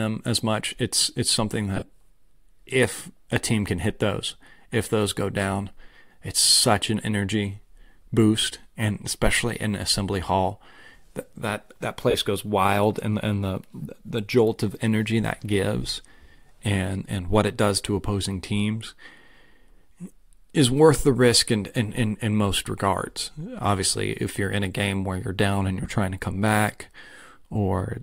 them as much. It's it's something that if a team can hit those, if those go down, it's such an energy boost, and especially in Assembly Hall, that that, that place goes wild, and and the the jolt of energy that gives, and and what it does to opposing teams is worth the risk in, in, in, in most regards. Obviously, if you're in a game where you're down and you're trying to come back, or